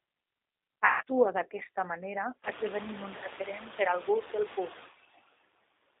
Actua d'aquesta manera esdevenint un referent per al gust del públic.